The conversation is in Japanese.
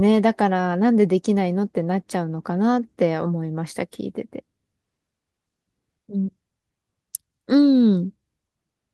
ね。だからなんでできないのってなっちゃうのかなって思いました。聞いてて。うん。